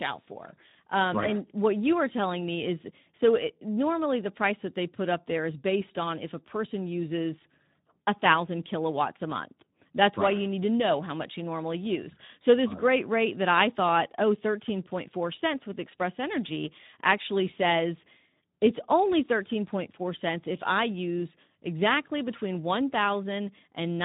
out for. Um, right. And what you are telling me is so it, normally the price that they put up there is based on if a person uses a thousand kilowatts a month that's right. why you need to know how much you normally use. So this right. great rate that I thought, oh, 13.4 cents with Express Energy actually says it's only 13.4 cents if I use exactly between 1,000 and